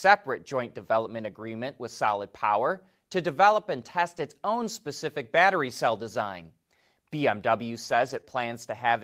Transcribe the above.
separate joint development agreement with Solid Power to develop and test its own specific battery cell design. BMW says it plans to have